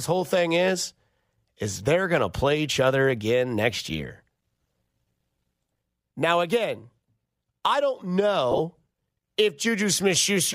whole thing is? Is they're going to play each other again next year. Now again, I don't know if Juju Smith-Schuster